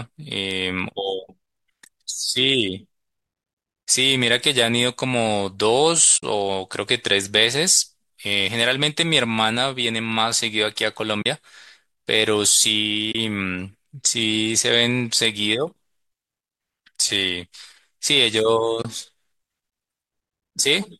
em, o sí, sí, mira que ya han ido como dos o creo que tres veces. Eh, generalmente mi hermana viene más seguido aquí a Colombia, pero sí, mm, sí se ven seguido. Sí, sí, ellos, sí,